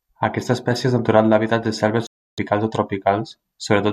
Aquesta espècie és natural d'hàbitats de selves subtropicals o tropicals sobretot